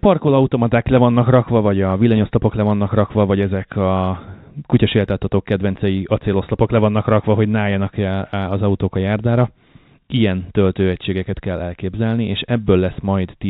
parkolóautomaták le vannak rakva, vagy a villanyosztapok le vannak rakva, vagy ezek a kutyaséltáltatók kedvencei acéloszlopok le vannak rakva, hogy nájanak az autók a járdára. Ilyen töltőegységeket kell elképzelni, és ebből lesz majd